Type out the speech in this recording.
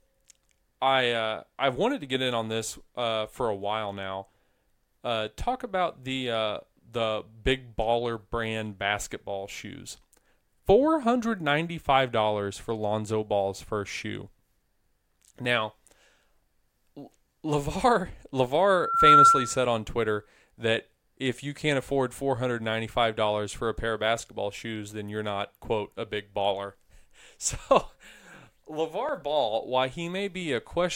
I, uh, I've wanted to get in on this uh, for a while now. Uh, talk about the uh, the Big Baller brand basketball shoes. $495 for Lonzo Ball's first shoe. Now, LaVar, LaVar famously said on Twitter that if you can't afford $495 for a pair of basketball shoes, then you're not, quote, a big baller. So, LaVar Ball, while he may be a questionable